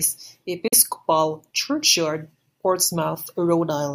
Mary's Episcopal Churchyard, Portsmouth, Rhode Island.